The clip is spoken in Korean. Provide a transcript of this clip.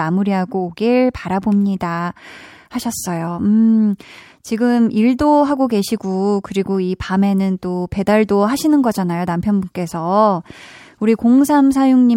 마무리하고 오길 바라봅니다. 하셨어요. 음, 지금 일도 하고 계시고 그리고 이 밤에는 또 배달도 하시는 거잖아요. 남편분께서. 우리 0346님의